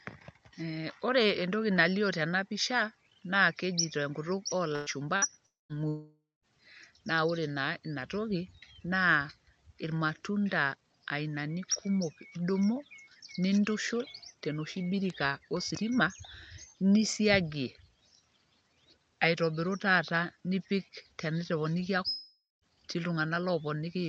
Ore entoki nalio tena pisha, naa entoki najoi te enkutuk o ilashumba smoothie, naa ore naa ina toki naa ilmatunda ainani kumok idumu nintushul te enooshi birika ositima nisiagie, aitobiru taata nipik, tenitoponikia etii iltung'ana ooponiki